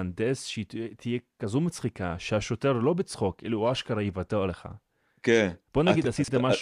להנדס, שהיא תהיה כזו מצחיקה, שהשוטר לא בצחוק, אלא הוא אשכרה יוותר עליך. כן. בוא נגיד את, עשית את, משהו,